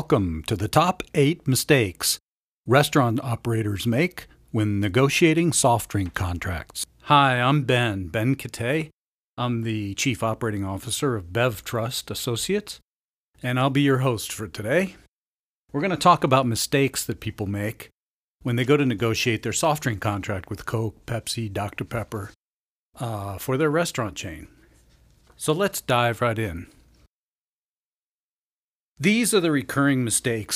welcome to the top eight mistakes restaurant operators make when negotiating soft drink contracts. Hi, I'm Ben, Ben Kitay. I'm the Chief Operating Officer of BevTrust Associates, and I'll be your host for today. We're going to talk about mistakes that people make when they go to negotiate their soft drink contract with Coke, Pepsi, Dr. Pepper uh, for their restaurant chain. So let's dive right in. These are the recurring mistakes